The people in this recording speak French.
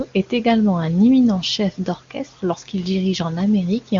est également un éminent chef d'orchestre lorsqu'il dirige en Amérique et